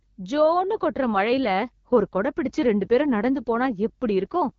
ஜோன்னு கொட்டுற மழைல, ஒரு கொடை பிடிச்சு ரெண்டுபேரும் நடந்து போன எப்படி இருக்கும்.